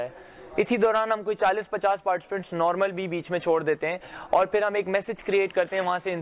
है इसी दौरान हम कोई 40-50 पार्टिसिपेंट्स नॉर्मल भी बीच में छोड़ देते हैं और फिर हम एक मैसेज क्रिएट करते हैं वहाँ से